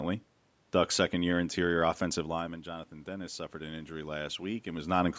Duck's second year interior offensive lineman Jonathan Dennis suffered an injury last week and was not